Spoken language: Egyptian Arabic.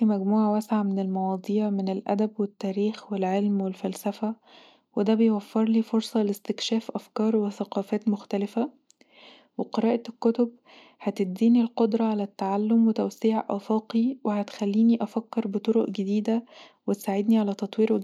مجموعه واسعه من المواضيع من الأدب والتاريخ والعلم والفلسفه وده بيوفرلي فرصه لإستكشاف افكار وثقافات مختلفه وقراءة الكتب هتديني القدره علي التعلم وتوسيع آفاقي وهتخليني افكر بطرق جديده وتساعدني علي تطوبر